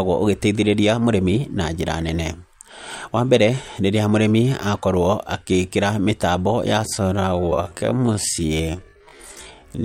ũgĩteithĩrĩria mũrĩmi na njĩra nene, wa mbere, rĩrĩa mũrĩmi akorwo akĩkĩra mĩtambo ya cora gwake mũciĩ,